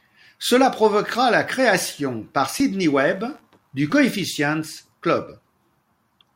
Cela provoquera la création par Sidney Webb du Coefficients club.